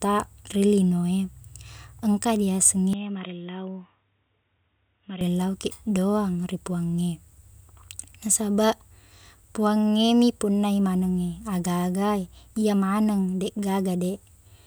ri lino e, engka diaseng e marillau. Marilaukiq doang ri puang e. Nasabaq, puang e mi punnai maneng i aga-aga e, iye maneng, deqgaga deq.